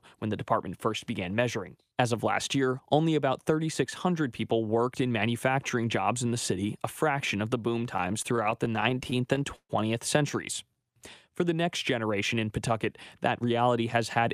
when the department first began measuring. As of last year, only about 3,600 people worked in manufacturing jobs in the city, a fraction of the boom times throughout the 19th and 20th centuries. For the next generation in Pawtucket, that reality has had